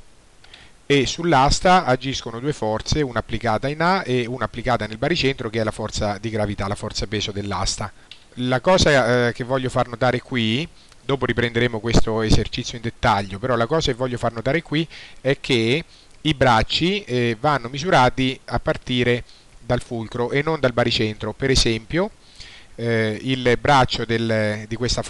e sull'asta agiscono due forze, una applicata in A e una applicata nel baricentro che è la forza di gravità, la forza peso dell'asta. La cosa eh, che voglio far notare qui dopo riprenderemo questo esercizio in dettaglio, però la cosa che voglio far notare qui è che i bracci eh, vanno misurati a partire dal fulcro e non dal baricentro. Per esempio, eh, il braccio del, di questa